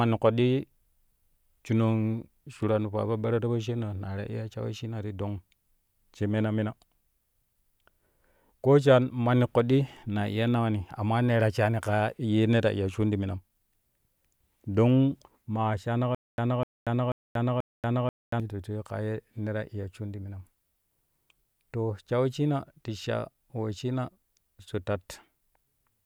koɗɗi shuno shuran fuwa po ɓerero po shaarino na ta iya sha wesshina ti dongum sai mena mina ko shaan mani kaɗɗi na iya nawani amma ne ta shaani kaa yeddee na ta shuun ti miram don man shana ka sosai ka ye ne ta iya shuun ti minam to sha wesshina ti sha wesshina sho tat